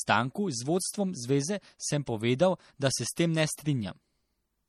sestanku z vodstvom zveze sem povedal, da se s tem ne strinjam.